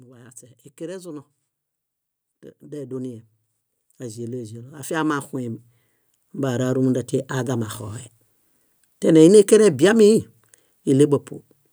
Muḃayaśe, ékere ezuno. De- deduniem, áĵeloeĵelo, afiamaxuemi ambara húmunda tíi aźamaxoohe. Teneini ékere ebiamiihi, íɭebapuo,